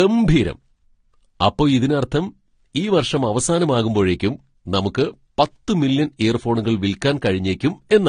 ഗംഭീരം! അപ്പൊ ഇതിനർത്ഥം ഈ വർഷം അവസാനമാകുമ്പോഴേക്കും നമുക്ക് പത്ത് മില്യൺ ഇയർഫോണുകൾ വിൽക്കാൻ കഴിഞ്ഞേക്കും